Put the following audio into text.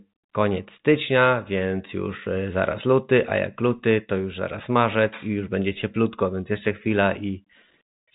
koniec stycznia, więc już zaraz luty, a jak luty, to już zaraz marzec i już będzie cieplutko, więc jeszcze chwila i